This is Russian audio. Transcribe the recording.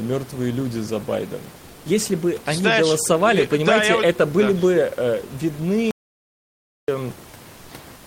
мертвые люди за Байдена. Если бы они Знаешь, голосовали, э, понимаете, да, я... это были да. бы э, видны